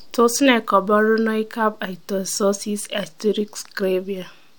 Tos nee koborunoikab Ichthyosis hystrix gravior?